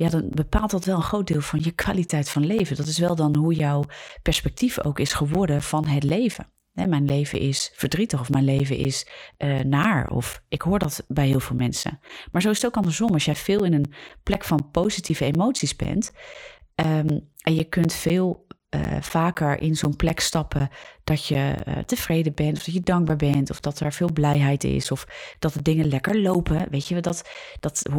ja, dan bepaalt dat wel een groot deel van je kwaliteit van leven. Dat is wel dan hoe jouw perspectief ook is geworden van het leven. mijn leven is verdrietig of mijn leven is eh, naar. Of ik hoor dat bij heel veel mensen. Maar zo is het ook andersom. Als jij veel in een plek van positieve emoties bent ehm, en je kunt veel eh, vaker in zo'n plek stappen dat je eh, tevreden bent of dat je dankbaar bent of dat er veel blijheid is of dat de dingen lekker lopen. Weet je, dat, dat